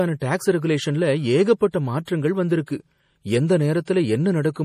Tax ரெகுலேஷன்ல ஏகப்பட்ட மாற்றங்கள் வந்திருக்கு. எந்த நேரத்துல என்ன